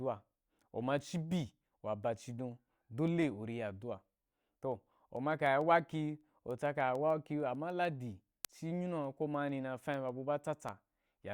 addua u ma ci bi wa ba cidon dole u ri addua’a toh u ma ka yi ya hwa ki, u tsaka, ya wa’aki u amma ladi ci nyunu a ko ma gani na fan yi ba bu ba tsatsa ya